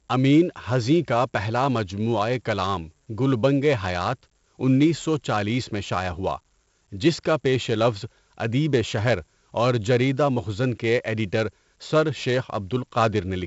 امینؔ حزیں کا پہلا مجموعۂ کلام گلبنگِ حیات انیس سو چالیس میں شائع ہوا جس کا پیش لفظ ادیبِ شہر اور جریدہ مخزن کے ایڈیٹر سرشیخ عبدالقادر نے